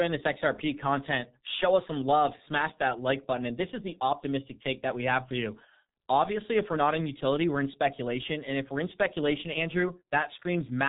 this XRP content, show us some love, smash that like button. And this is the optimistic take that we have for you. Obviously, if we're not in utility, we're in speculation. And if we're in speculation, Andrew, that screams